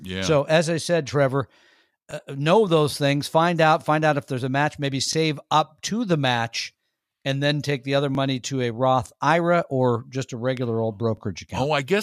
Yeah. So as I said, Trevor, uh, know those things. Find out. Find out if there's a match. Maybe save up to the match and then take the other money to a Roth IRA or just a regular old brokerage account? Oh, I guess